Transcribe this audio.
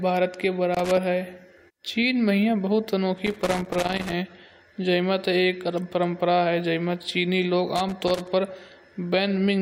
भारत के बराबर है। चीन में या बहुत अनोखी परम्पराएं हैं। जय माता एक परंपरा है। जय में ते चीनी लोग आम तौर पर बेनमिन